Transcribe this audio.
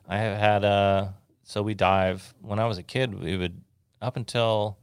I have had uh, so we dive. When I was a kid, we would up until